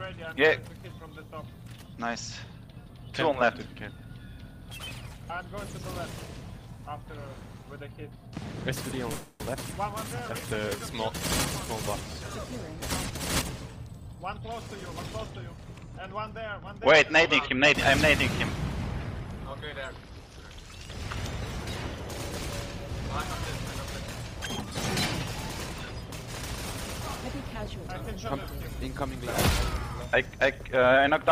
Ready, yeah. Nice. Two on left. Can. I'm going to the left. After with a hit. Where's the on left? One, one there, uh, That's a small, small box. One close to you, one close to you. And one there, one there. Wait, nading him, nading, I'm nading him. Okay, there. I have this, I have this. I can shot Incoming left. I, I, uh, I knocked